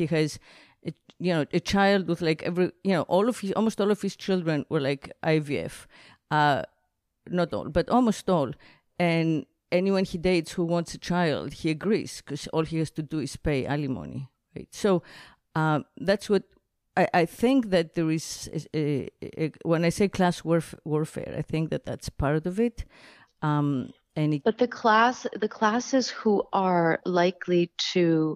has, a, you know, a child with like every, you know, all of his, almost all of his children were like IVF, uh, not all, but almost all. And anyone he dates who wants a child, he agrees because all he has to do is pay alimony. Right? So uh, that's what I, I, think that there is. A, a, a, when I say class warf- warfare, I think that that's part of it. Um, and it- but the class, the classes who are likely to